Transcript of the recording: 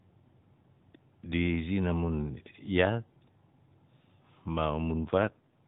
di ma a mun vaat